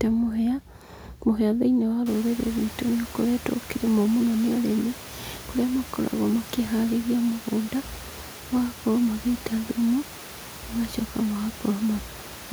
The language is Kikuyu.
mũhĩa. Mũhĩa thĩiniĩ wa rũrĩrĩ rwĩtũ nĩ ũkoretwo ũkĩrĩmwo mũno nĩ arĩmi, kũrĩa makoragwo makĩharĩria mũgũnda, magakorwo magĩita thumu, magacoka magakorwo